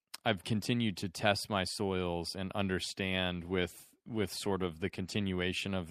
I've continued to test my soils and understand with with sort of the continuation of